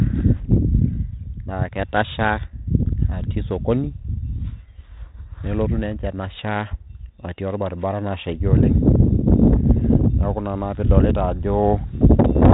na ketasha atii sokoni, nelotu naa enchan asha atii orbaribara nashaki oleng'. Neeku ina naa pidolita ajo